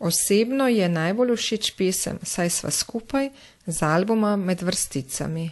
Osebno ji je najbolj všeč pesem Saj sva skupaj z albuma Med vrsticami.